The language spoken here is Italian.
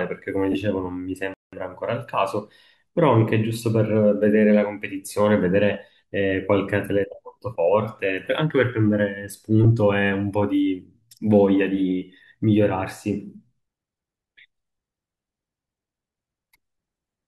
perché come dicevo non mi sembra ancora il caso, però anche giusto per vedere la competizione, vedere eh, qualche atleta molto forte, per- anche per prendere spunto e un po' di voglia di migliorarsi.